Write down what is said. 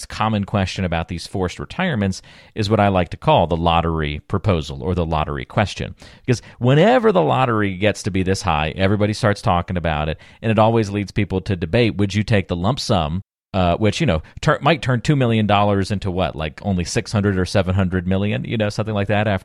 common question about these forced retirements, is what I like to call the lottery proposal or the lottery question. Because whenever the lottery gets to be this high, everybody starts talking about it, and it always leads people to debate would you take the lump sum uh, which you know tur- might turn two million dollars into what like only six hundred or seven hundred million, you know, something like that. After